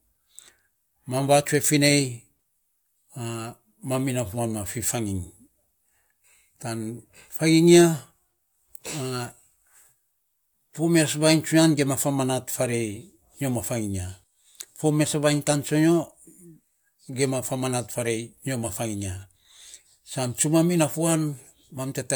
Mam vantsue finei mam inafuan ma fifanging. Tan fanging ya fo mes vainy fainy tsunia gima famanat farei nyo ma fanging ya. Fo mes vainy kan tsonyo gima famanat farei nyo ma fanging ya. San tsumam inafuan mam te